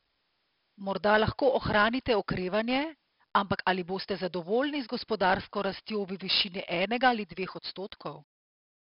Morda lahko ohranite okrevanje, ampak ali boste zadovoljni z gospodarsko rastjo v višini enega ali dveh odstotkov?